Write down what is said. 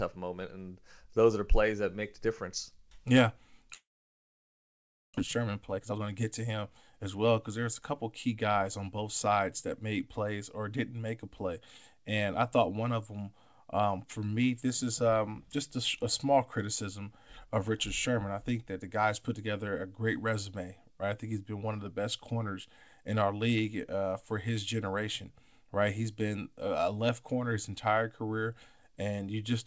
tough moment. And those are the plays that make the difference. Yeah. Sherman play because I was going to get to him as well because there's a couple key guys on both sides that made plays or didn't make a play. And I thought one of them, um, for me, this is um, just a, a small criticism of Richard Sherman. I think that the guy's put together a great resume, right? I think he's been one of the best corners in our league uh, for his generation right? He's been uh, a left corner his entire career, and you just